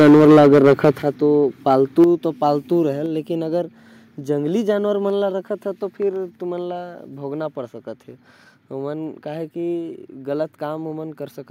जानवर बना के रख सकत हवे। लेकिन अगर तै जंगली जानवर मन ल पालतू बना के रखबे तो। तोके परेशानी हो सकत हवे काबर की ओमन खतरनाक